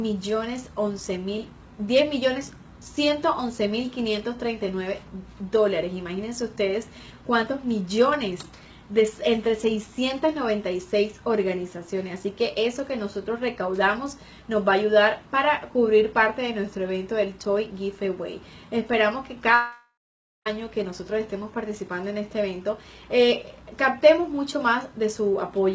millones 11 mil 10 millones 111 mil 539 dólares. Imagínense ustedes cuántos millones entre 696 organizaciones. Así que eso que nosotros recaudamos nos va a ayudar para cubrir parte de nuestro evento del Toy Giveaway. Esperamos que cada año que nosotros estemos participando en este evento, eh, captemos mucho más de su apoyo